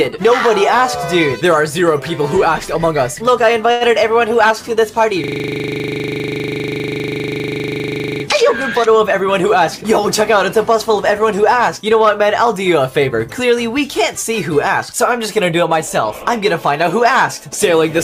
did. Nobody asked, dude. There are zero people who asked Among Us. Look, I invited everyone who asked to this party. Hey, yo, good photo of everyone who asked. Yo, check out, it's a bus full of everyone who asked. You know what, man, I'll do you a favor. Clearly, we can't see who asked, so I'm just gonna do it myself. I'm gonna find out who asked. Sailing the